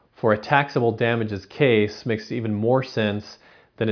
for a taxable damages case makes even more sense than it